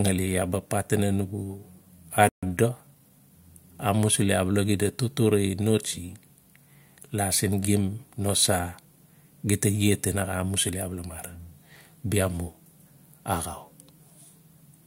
ngali iaa ba patinai nugu adodo, amusili abala xida totore notsi.